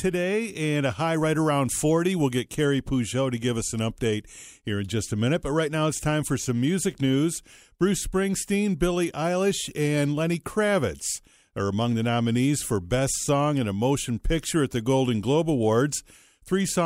today and a high right around 40. We'll get Carrie Peugeot to give us an update here in just a minute. But right now, it's time for some music news. Bruce Springsteen, Billie Eilish, and Lenny Kravitz are among the nominees for Best Song in a Motion Picture at the Golden Globe Awards. Three